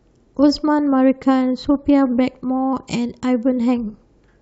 Osman Merican Sophia Blackmore and Ivan Heng